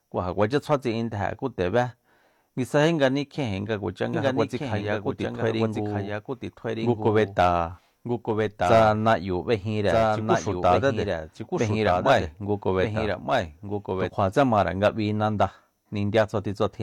ku ja kuacha tsjua tsin'in ndeje ku ndde bé nguisaji nga nikjiéenji nga ja kuacha nga ja kuatsikjayá ku titjuairi ngu kubet tsa na'yu b'ejinre xuku xutatsé béjinre nm'ái ngu kubet tu kjuasé mare nga b'í nanda nindia tsuatjintsjuatinre